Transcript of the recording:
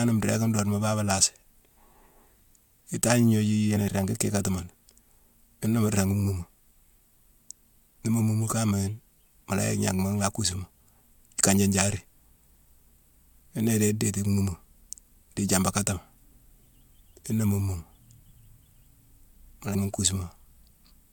hanne nrééki ndoode mu baba laasi. I tangne ignoju, féni, irééki kikatimo ni. Yune mu ringi mhumu. Ni mu mumu kama yune, mu la yick gnakma nhaa kusumo: ikanjanjaari. Yuna i déé déti mhumu, di ijambakatan yuna mu mumu. Mu gnagma nkusumo.